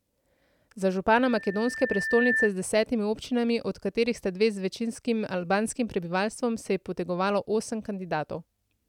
Za župana makedonske prestolnice z desetimi občinami, od katerih sta dve z večinskim albanskim prebivalstvom, se je potegovalo osem kandidatov.